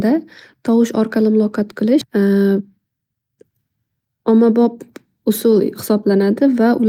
tovush orqali muloqot qilish ommabop usul hisoblanadi va